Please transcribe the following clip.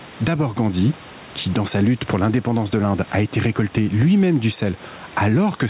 D'abord Gandhi, qui dans sa lutte pour l'indépendance de l'Inde a été récolté lui-même du sel alors que